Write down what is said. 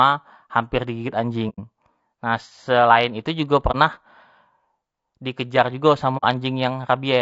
hampir digigit anjing nah s-selain itu jugo pernah dikejar jugo samo anjing yang rabies